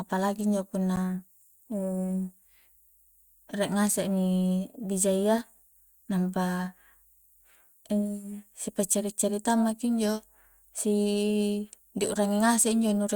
apalagi injo punna rie ngasek mi bijayya nampa si pa'cari-caritang maki injo si diukrangi ngase injo nu